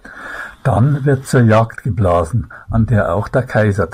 Dann wird zur Jagd geblasen, an der auch der Kaiser